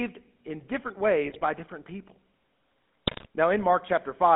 in different ways by different people. Now, in Mark chapter 5,